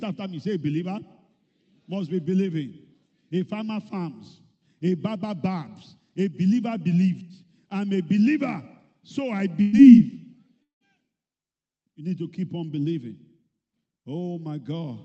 after me say, A believer must be believing a farmer farms, a barber barbs, a believer believed. I'm a believer, so I believe. You need to keep on believing. Oh my God.